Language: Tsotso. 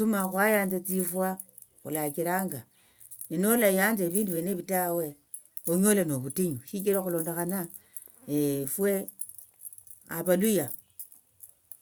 khwayanza tsifwa khulachiranga ninolayanza evindu vienevi tawe monyola novutinyu shichira okhulondokhana efwe avaluya